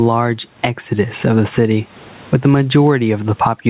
large exodus of the city, with a majority of the